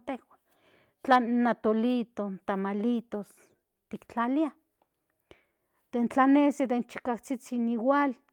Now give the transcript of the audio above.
intejuan in atolito in tamalito tiktlalia in tla nes i den chikazhizhin